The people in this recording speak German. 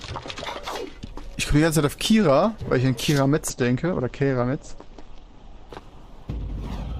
Ich komme die ganze Zeit auf Kira, weil ich an Kira Metz denke. Oder Kira Metz.